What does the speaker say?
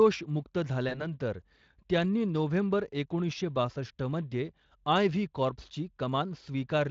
मुक्त झाल्यानंतर त्यांनी नोव्हेंबर एकोणीसशे बासष्ट मध्ये आय.व्ही. कॉर्प्सची कमान स्वीकारली.